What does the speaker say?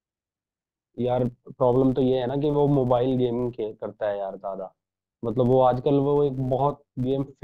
यार प्रॉब्लम तो ये है ना कि वो मोबाइल गेमिंग खेल करता है यार ज्यादा मतलब वो आजकल वो एक बहुत गेम